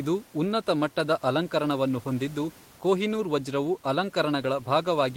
ಇದು ಉನ್ನತ ಮಟ್ಟದ ಅಲಂಕರಣವನ್ನು ಹೊಂದಿದ್ದು ಕೊಹಿನೂರ್ ವಜ್ರವು ಅಲಂಕರಣಗಳ ಭಾಗವಾಗಿತ್ತು